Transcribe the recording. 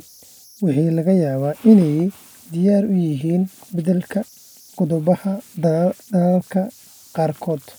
waxa laga yaabaa inay diyaar u yihiin beddelka qodobbada dalalka qaarkood.